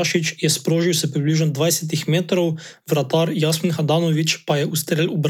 Matjašič je sprožil s približno dvajsetih metrov, vratar Jasmin Handanović pa je ustrel